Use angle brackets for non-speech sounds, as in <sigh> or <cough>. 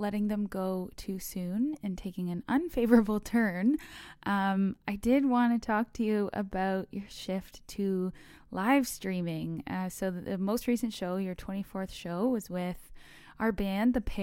letting them go too soon and taking an <laughs> unfavorable turn, um, I did want to talk to you about your shift to live streaming. Uh, so, the most recent show, your 24th show, was with our band, The